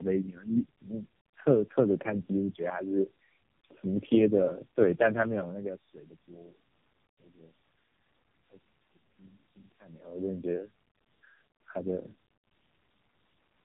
飞行，就是你侧侧着看，几乎觉得它是服贴的，对，但它没有那个水的波纹，我觉得很很惊惊叹呢，我真的觉得它的